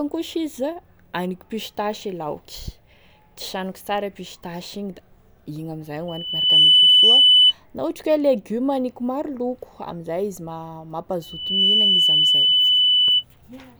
kosa izy za aniko pistache e laoky, disagniko sara e pistache igny da igny amin'izay hoaniko miaraka ame sosoa, na ohatry ka hoe legiome aniko maro loko amin'izay mampazoto mihinagny izy amin'izay.